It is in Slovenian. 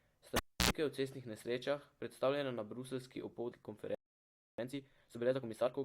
Statistike o cestnih nesrečah, predstavljene na bruseljski opoldanski konferenci, so bile za komisarko